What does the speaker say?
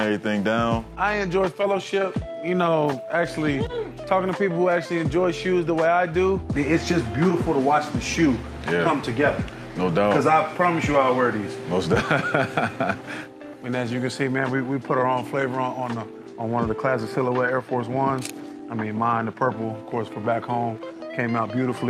everything down. I enjoyed fellowship, you know, actually talking to people who actually enjoy shoes the way I do, it's just beautiful to watch the shoe yeah. come together. No doubt. Because I promise you I'll wear these. Most doubt. and as you can see, man, we, we put our own flavor on, on, the, on one of the classic silhouette Air Force Ones. I mean, mine, the purple, of course, for back home came out beautifully,